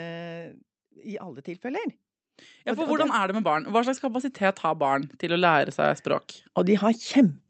Eh, I alle tilfeller. Ja, for hvordan er det med barn? Hva slags kapasitet har barn til å lære seg språk? Og de har